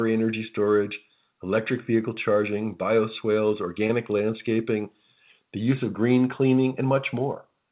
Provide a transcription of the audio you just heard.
energy storage, electric vehicle charging, bioswales, organic landscaping the use of green cleaning, and much more.